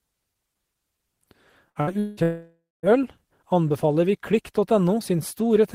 Er du ukjent hveteøl , anbefaler vi klikk.no sin store